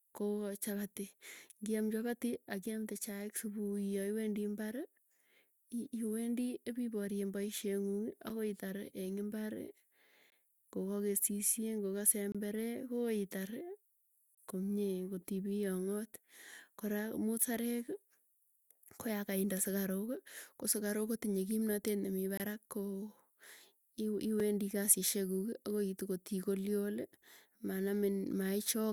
koo chapati, ngiam chapati akiamnde chaik supui yaiwendii imbari, i iwendi ipiporien poisyet ng'ung akoi itar eng imbari ngokakesisiet, ngoka sembere kwakoi itari. Komie kotipiang'at kora musareki koyakainde sukaruk ko sikaruk kotinye, kimnatet nemii parak koo iwendi kwasisyek kuuk akoiitu kotikolyoli manamin maichokani.